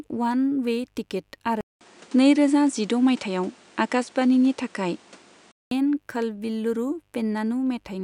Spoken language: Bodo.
उवान वे टिकिट आरो नैरोजा जिद' माइथायाव आकाशवाणीनि थाखाय एन खलबिल्लुरु पेन्नानु मेथाइनि